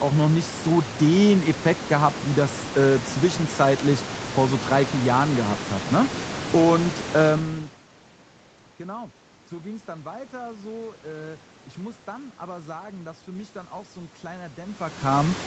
auch noch nicht so den Effekt gehabt, wie das äh, zwischenzeitlich vor so drei, vier Jahren gehabt hat. Ne? Und ähm, Genau, so ging es dann weiter. So, äh, ich muss dann aber sagen, dass für mich dann auch so ein kleiner Dämpfer kam,